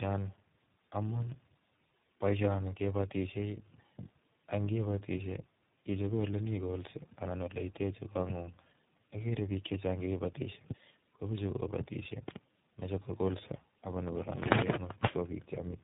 poishonii amun ngibatishe nigole. olkekol sigopit inyoruu chepkondok chechang ngialde minutik